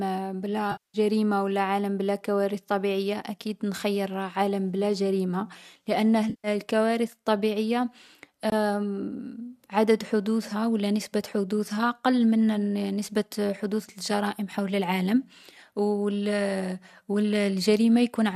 بلا جريمة ولا عالم بلا كوارث طبيعية، أكيد نخير عالم بلا جريمة. لأنه الكوارث الطبيعية عدد حدوثها ولا نسبة حدوثها قل من نسبة حدوث الجرائم حول العالم. وال والجريمة يكون